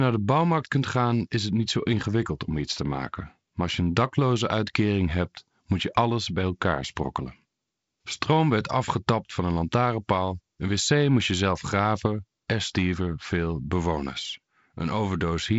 naar de bouwmarkt kunt gaan, is het niet zo ingewikkeld om iets te maken. Maar als je een dakloze uitkering hebt, moet je alles bij elkaar sprokkelen. Stroom werd afgetapt van een lantaarnpaal, een wc moest je zelf graven, en stierven veel bewoners. Een overdoos